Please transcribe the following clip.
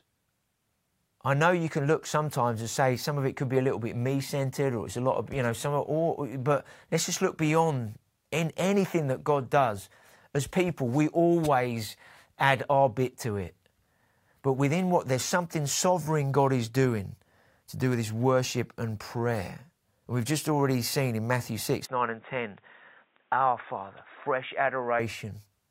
I know you can look sometimes and say some of it could be a little bit me-centered, or it's a lot of you know some, of, or but let's just look beyond in anything that God does. As people, we always add our bit to it, but within what there's something sovereign God is doing to do with His worship and prayer. And we've just already seen in Matthew six nine and ten, our Father, fresh adoration.